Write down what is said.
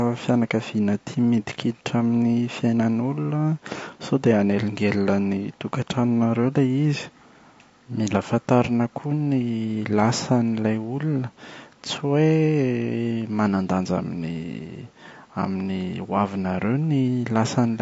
fianakaviana tia midikiditra amin'ny fiainan'olona? Sao dia hanelingelina ny tokatranonareo ilay izy. Mila fantarina koa ny lasan'ilay olona, tsy hoe manan-danja amin'ny amin'ny hoavinareo ny lasan'ilay